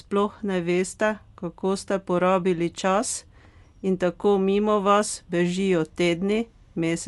sploh ne veste, kako ste porabili čas, in tako mimo vas bežijo tedni,